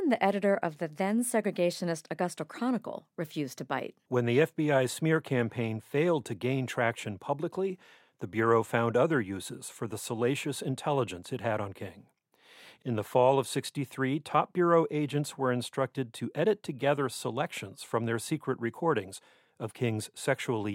the editor of the then segregationist Augusta Chronicle refused to bite. When the FBI's smear campaign failed to gain traction publicly, the Bureau found other uses for the salacious intelligence it had on King. In the fall of 63, top Bureau agents were instructed to edit together selections from their secret recordings of King's sexual